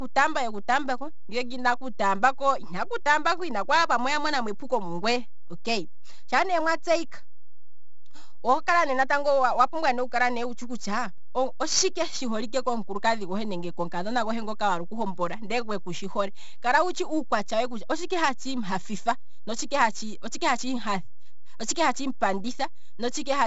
taambako yeku taambako. ngele inaye ku tambulakoinaye ku taambako, pamwe oya monamo epuko mungweye, okay, shaa ne watseyika owa pumbwa, oho kalane natango wu kale wutshi kutya, otshike shoka tshoolike komukadhona gohe nenge omukulukadhi ngoka waala oku hombola ndele ngweye kutshi hole, kala wutshi uukwatya we kutya osthike hatshimu panditha notshike